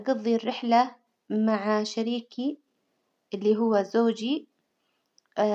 أجظي الرحلة مع شريكي اللي هو زوجي